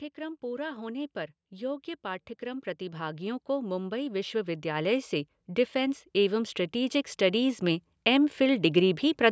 पाठ्यक्रम पूरा होने पर योग्य पाठ्यक्रम प्रतिभागियों को मुंबई विश्वविद्यालय से डिफ़ेंस एवं स्ट्रेटीजिक स्टडीज़ में एम फ़िल डिग्री भी